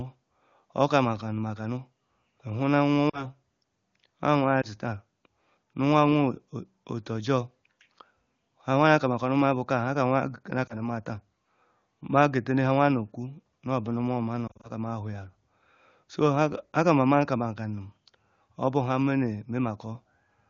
oka nu ma okanu nhue na nwe-anyaa kpan ahuazi taan nu ahua wea otu ojor nu nha ka nu akamakanu taan nu ma getenu ahuu nu kwo nu oyo buru maa omu nu owaka maa huyaru so, nha ka mamam kamakanu obu nha mene memaku